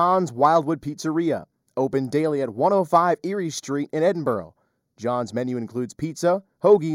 John's Wildwood Pizzeria, open daily at 105 Erie Street in Edinboro. John's menu includes pizza, hoagies,